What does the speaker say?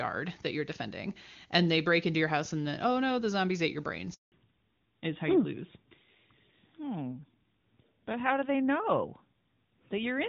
yard that you're defending and they break into your house and then oh no the zombies ate your brains is how you hmm. lose hmm. but how do they know that you're in